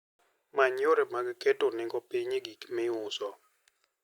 Many yore mag keto nengo piny e gik miuso.